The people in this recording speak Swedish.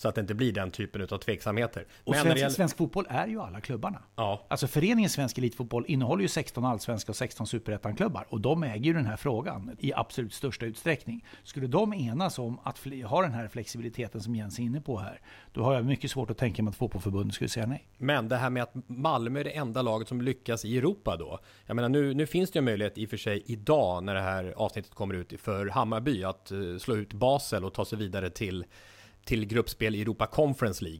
Så att det inte blir den typen av tveksamheter. Och Men svensk, gäller... svensk fotboll är ju alla klubbarna. Ja. Alltså föreningen Svensk Elitfotboll innehåller ju 16 allsvenska och 16 superettanklubbar. Och de äger ju den här frågan i absolut största utsträckning. Skulle de enas om att ha den här flexibiliteten som Jens är inne på här, då har jag mycket svårt att tänka mig att fotbollförbundet skulle säga nej. Men det här med att Malmö är det enda laget som lyckas i Europa då, jag menar nu, nu finns det ju en möjlighet i och för sig idag när det här avsnittet kommer ut för Hammarby att eh, slå ut Basel och ta sig vidare till till gruppspel i Europa Conference League.